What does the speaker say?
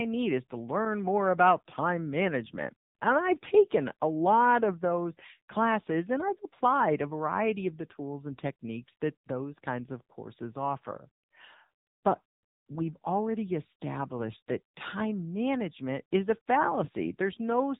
need is to learn more about time management. And I've taken a lot of those classes and I've applied a variety of the tools and techniques that those kinds of courses offer. But we've already established that time management is a fallacy. There's no